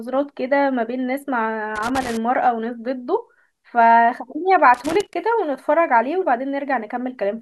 مناظرات كده ما بين ناس مع عمل المرأة وناس ضده فخليني ابعتهولك كده ونتفرج عليه وبعدين نرجع نكمل كلام